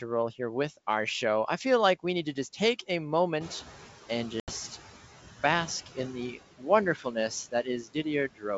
roll here with our show, I feel like we need to just take a moment and just bask in the wonderfulness that is Didier